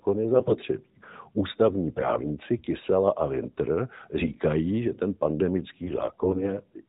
je zapotřebí. Ústavní právníci Kysela a Winter říkají, že ten pandemický zákon je